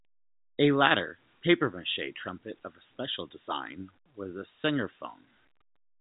A later, papier-mache trumpet of special design was the Sengerphone.